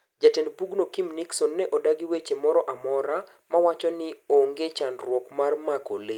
Jatend bugno, Kim Nixon, ne odagi weche moro amora mawacho ni onge chandruok mar mako le.